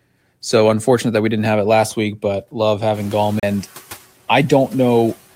So unfortunate that we didn't have it last week, but love having Gallman and I don't know